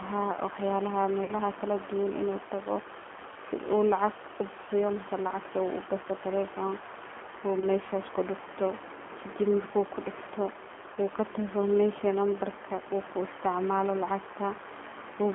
lahaa wax yaalaha meelaha kaladuwaan inoo taago sidho lacaag ubihiyo ama lacgta ugashto telephone oo meshas kudufto. Kadib marku kudfto oo katago mesha number ka oo ku isticmalo lacagta oo